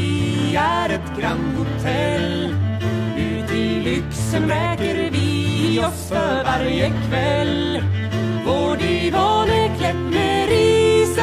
uti är ett grannhotell. Ut i lyxen vräker vi oss för varje kväll och divaner klätt med ris